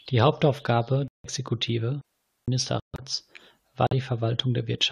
Die Hauptaufgabe Exekutive, Ministerrats, war die Verwaltung der